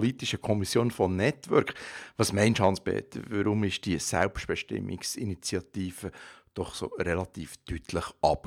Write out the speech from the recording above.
Politischen Kommission von Network. Was meinst du, Hans-Peter, warum ist die Selbstbestimmungsinitiative doch so relativ deutlich